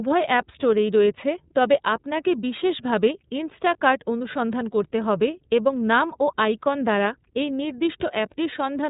উভয় অ্যাপ স্টোরেই রয়েছে, তবে আপনাকে বিশেষভাবে ইন্সটাকার্ট অনুসন্ধান করতে হবে এবং নাম ও আইকন দ্বারা এই নির্দিষ্ট অ্যাপটি সন্ধান